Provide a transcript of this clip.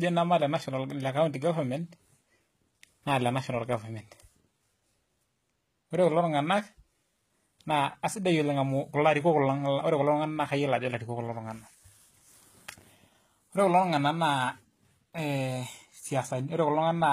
tenemee le county government, naa le national government. Ore kulo tunganak naa aisidai oleng amu larikok lang, ore kulo tunganak naa kayiolo ajo larikok kulo tunganak .Ore kulo tunganak